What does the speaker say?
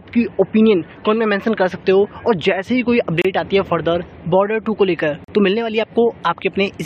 आपकी ओपिनियन कौन में मैंसन कर सकते हो और जैसे ही कोई अपडेट आती है फर्दर बॉर्डर टू को लेकर तो मिलने वाली आपको आपके अपने